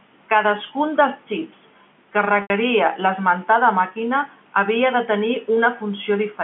Cadascun dels xips que requeria l'esmentada màquina havia de tenir una funció